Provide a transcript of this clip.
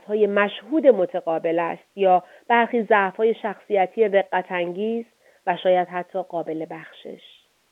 های مشهود متقابل است یا برخی ضعفهای شخصیتی رقتانگیز و شاید حتی قابل بخشش